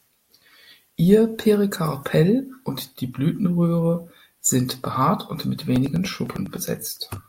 Ihr Perikarpell und die Blütenröhre sind behaart und mit wenigen Schuppen besetzt.